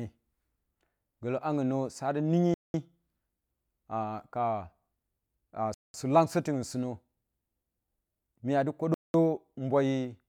golənangnə sa dɨ nungyi aka sɨ langstiungn sɨnə myadɨ kodə mbanni